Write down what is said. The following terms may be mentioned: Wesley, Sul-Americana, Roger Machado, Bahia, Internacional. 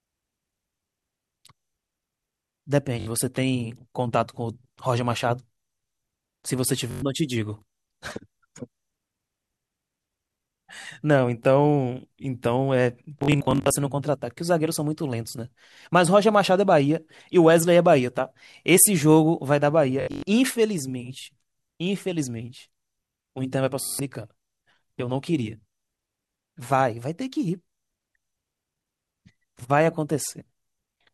Depende, você tem contato com o Roger Machado? Se você tiver, não te digo. Não, então, então é, por enquanto tá sendo um contra-ataque, porque os zagueiros são muito lentos, né? Mas Roger Machado é Bahia e o Wesley é Bahia, tá? Esse jogo vai dar Bahia e infelizmente, infelizmente, o Inter vai pra Sul-Americana. Eu não queria. Vai, vai ter que ir, vai acontecer.